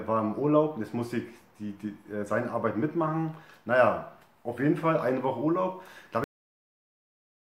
war im Urlaub. Jetzt musste ich die, die äh, seine Arbeit mitmachen. Naja, auf jeden Fall eine Woche Urlaub. Da habe